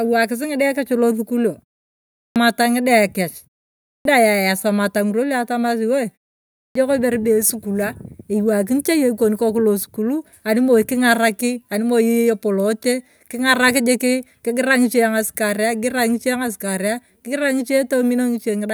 ewkis ng'ide kech losukulion. esomata ng'ide kesh. dai esonata ngirwa lu atomasi woi ejok iberebe esukuta. iwakini cha yong ikon koku losuku animoi king'araki. animoi epolote king'araki jiki kigirai ng'iiche ng'asikaria. kigarai ng'iche tomino ngiche